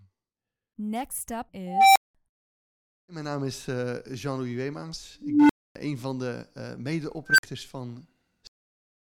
Next up Mijn naam is Jean-Louis Weemaans. een van de medeoprichters van